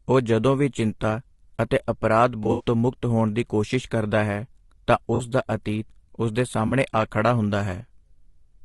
ਉਹ ਜਦੋਂ ਵੀ ਚਿੰਤਾ ਅਤੇ ਅਪਰਾਧ-ਬੋਧ ਤੋਂ ਮੁਕਤ ਹੋਣ ਦੀ ਕੋਸ਼ਿਸ਼ ਕਰਦਾ ਹੈ, ਤਾਂ ਉਸ ਦਾ ਅਤੀਤ ਉਸ ਦੇ ਸਾਹਮਣੇ ਆ ਖੜਾ ਹੁੰਦਾ ਹੈ।